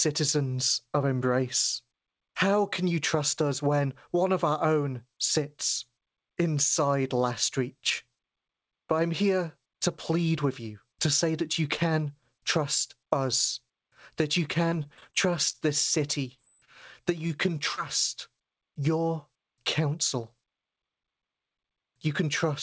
citizens of Embrace. How can you trust us when one of our own sits inside Last Reach? But I'm here to plead with you, to say that you can trust us, that you can trust this city, that you can trust your council. You can trust